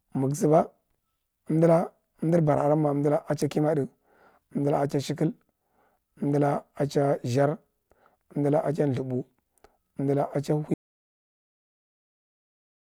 mage zuba thah kana umalre bara aren ye umdalka chiye kibathu, undulke chanye shekel, undudako achir zirry undla achair thubaw, umdula chair